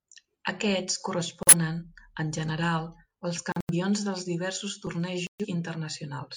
Aquests corresponen, en general, als campions dels diversos tornejos internacionals.